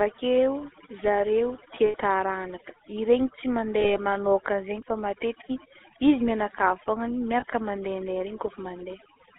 avakeo zare tia taranaka regny tsy mandeha manôka zegny fa matetiky izy mianakavy fognany miaraka mandendeha regny kô fa mandeha.